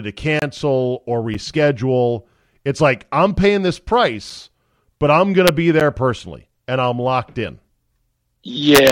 to cancel or reschedule. It's like, I'm paying this price, but I'm going to be there personally, and I'm locked in. Yeah,